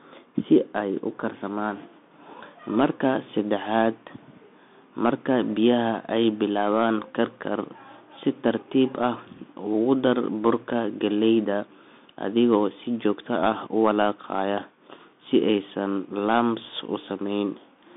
si ay u karsamaan. Marka saddexaad, marka biyaha ay bilaabaan karkar, si tartiib ah ugu dar burka galleyda adigoo si joogto ah u walaaqaya si aysan lumps u samayn.